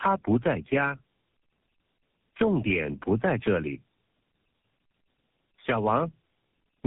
他不在家，重点不在这里。小王，